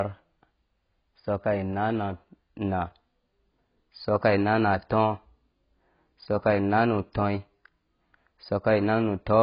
sɔka inaa na anaa, sɔka inaa na atɔɔ, sɔka ina nu tɔnyin, sɔka inaa nu